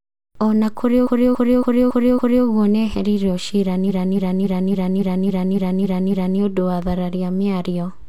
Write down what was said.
Ona kũrĩ ũguo nĩehereirio ciira nĩũndũ wa thararia mĩario.